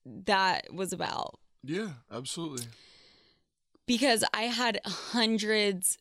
that was about. Yeah, absolutely. Because I had hundreds,